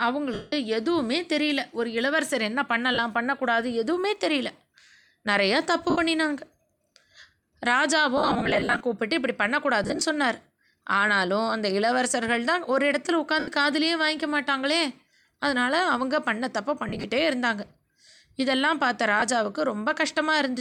அவங்களுக்கு எதுவுமே தெரியல ஒரு இளவரசர் என்ன பண்ணலாம் பண்ணக்கூடாது எதுவுமே தெரியல நிறையா தப்பு பண்ணினாங்க ராஜாவும் அவங்களெல்லாம் கூப்பிட்டு இப்படி பண்ணக்கூடாதுன்னு சொன்னார் ஆனாலும் அந்த இளவரசர்கள் தான் ஒரு இடத்துல உட்காந்து காதுலேயே வாங்கிக்க மாட்டாங்களே அதனால் அவங்க பண்ண தப்பை பண்ணிக்கிட்டே இருந்தாங்க இதெல்லாம் பார்த்த ராஜாவுக்கு ரொம்ப கஷ்டமாக இருந்துச்சு